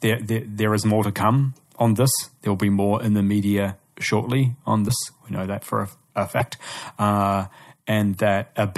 there, there there is more to come on this. There will be more in the media shortly on this. We know that for a, a fact, uh, and that a